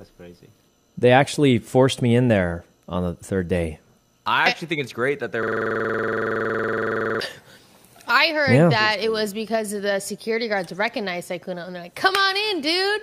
That's crazy. They actually forced me in there on the third day. I actually think it's great that they're I heard yeah. that it was because of the security guards recognized Sykkuno, and they're like, "Come on in,